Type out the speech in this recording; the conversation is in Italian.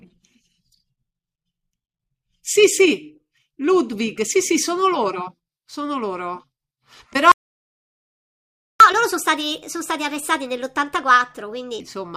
Sì, sì, Ludwig, sì, sì, sono loro, sono loro. Però loro sono stati, sono stati arrestati nell'84, quindi insomma,